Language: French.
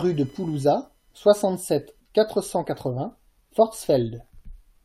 rue de Poulouzat, soixante-sept, quatre cent quatre-vingts, Forstfeld